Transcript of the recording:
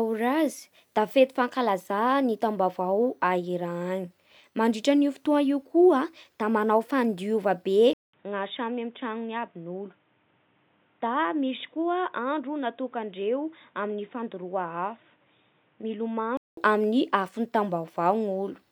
Nowruz da fety fankalazà ny taom-baovao a Iran agny. Mandritra io fotoa io koa da manao fandiova be ny a samy an-tragnony aby ny olo. Da misy koa andro nataondreo amin'ny fandoroha afo. Milomano amin'ny afon'ny taom-baovao gn'olo.